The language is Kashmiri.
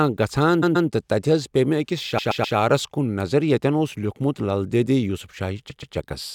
گژھان تہٕ تتہِ حظ پے مےٚ أکِس شعارس کُن نظر یتتٮ۪ن اوس لیوٗکھمُت لل دٮ۪دِ یوسف شاہ چکس